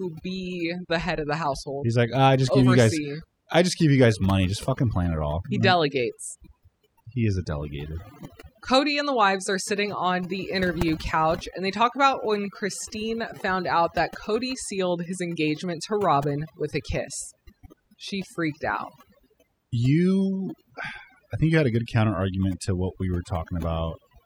be the head of the household. He's like, ah, "I just give you guys I just give you guys money. Just fucking plan it all." He delegates. he is a delegator. Cody and the wives are sitting on the interview couch and they talk about when Christine found out that Cody sealed his engagement to Robin with a kiss. She freaked out. You, I think you had a good counter argument to what we were talking about